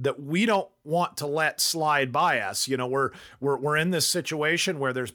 that we don't want to let slide by us. You know, we're we're we're in this situation where there's